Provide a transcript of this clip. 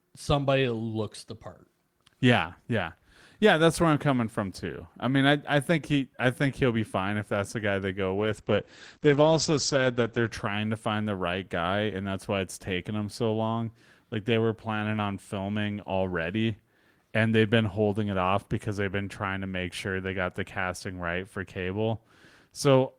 somebody that looks the part. Yeah, yeah. Yeah, that's where I'm coming from too. I mean, I, I think he I think he'll be fine if that's the guy they go with, but they've also said that they're trying to find the right guy and that's why it's taken them so long. Like they were planning on filming already and they've been holding it off because they've been trying to make sure they got the casting right for Cable. So